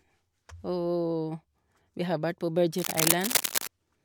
Og vi har vært på Virgin Island.